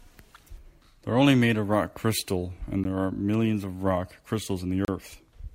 They're only made of rock crystal, and there are millions of rock crystals in the earth.